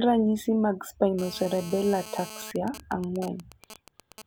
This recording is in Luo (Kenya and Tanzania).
ranyisi mag Spinocerebellar ataxia ang'wen